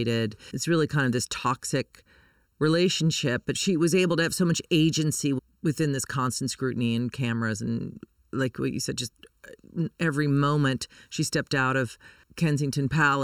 It's really kind of this toxic relationship, but she was able to have so much agency within this constant scrutiny and cameras and like what you said, just uh, every moment she stepped out of Kensington Palace,